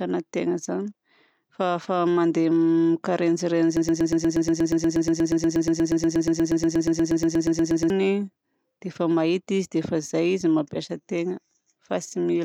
tegna zany fa mandeha mikarenjirenjy ohaniny dia efa mahita izy dia efa zay izy mampiasa tegna fa tsy mila